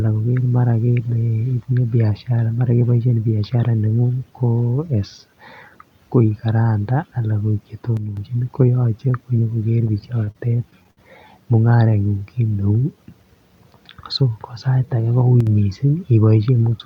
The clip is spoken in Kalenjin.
anan mara keboisien Biashara ne ngung ko guarantor anan koik Che tononjin koyoche nyo koger bichoto mungarengung kit neu so ko sait age koui mising iboisien